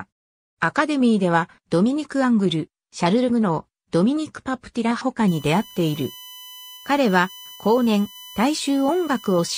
アカデミーではドミニク・アングル、シャルル・グノー、ドミニク・パプティラ他に出会っている。彼は後年大衆音楽を指